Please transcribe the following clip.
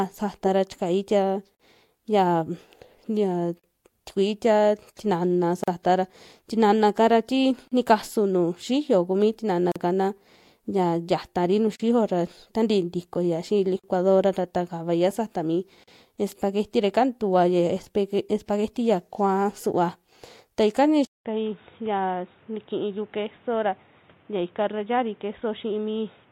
sata ra chikai tie yam ya tikui tie tinana sata ra, tinana'ka ra tii nikansu nuju xiyo kumi tinana'ka na, xia xiatari nuju xiyo ra tantii tikoia xii licuadora ra ta kavaia sata mi espagueti ra ika tuva ya espege espagueti ya kua'a suva ta ika ni xikai yaa ni kiyu queso ra, ya ika rayai queso xii mi